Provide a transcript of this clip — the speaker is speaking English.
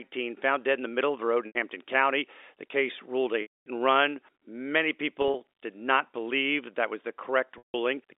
19, found dead in the middle of the road in Hampton County. The case ruled a and run. Many people did not believe that, that was the correct ruling. The